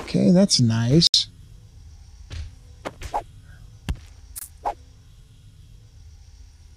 Okay, that's nice.